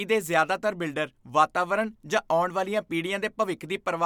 ਦੇ ਜ਼ਿਆਦਾਤਰ ਬਿਲਡਰ ਵਾਤਾਵਰਨ ਜਾਂ ਆਉਣ ਵਾਲੀਆਂ ਪੀੜ੍ਹੀਆਂ ਦੇ ਭਵਿੱਖ ਦੀ ਪਰਵਾਹ